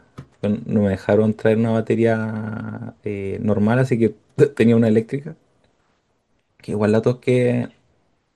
No no me dejaron traer una batería eh, normal, así que tenía una eléctrica, que igual la toqué.